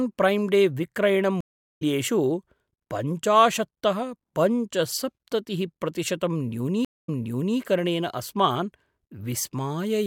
Amazon Prime Day विक्रयणं मूल्येषु पञ्चाशत्तः पञ्चसप्ततिः प्रतिशतं न्यूनीकरणेन अस्मान् विस्माययति।